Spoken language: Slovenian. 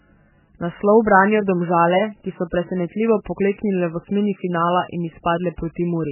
Naslov branijo Domžale, ki so presenetljivo pokleknile v osmini finala in izpadle proti Muri.